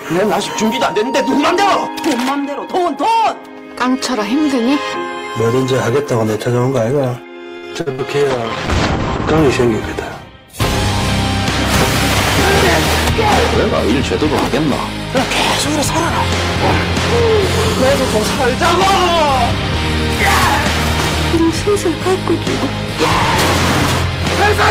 아직 준비도 안 됐는데 누구 맘대로? 돈 맘대로 돈 돈! 깡쳐라 힘드니? 뭐든지 하겠다고 내 찾아온 거 아이가? 절박해야 깡이 생기거든. 내가 일 제대로 하겠나? 계속 이래 살아라. 어. 그래더 살자고! 슬슬 바꿔주고 세상이